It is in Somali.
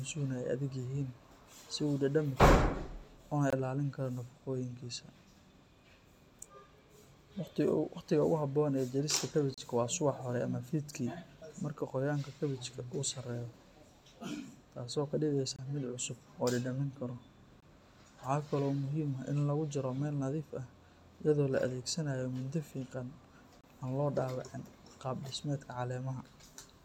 ay adag yihiin si uu u dhadhami karo una ilaalin karo nafaqooyinkiisa. Waqtiga ugu habboon ee jarista kabajka waa subaxda hore ama fiidkii marka qoyaanka kabajku uu sarreeyo, taas oo ka dhigaysa mid cusub oo la dhadhamin karo. Waxaa kale oo muhiim ah in lagu jaro meel nadiif ah iyadoo la adeegsanayo mindi fiiqan si aan loo dhaawicin qaab dhismeedka caleemaha.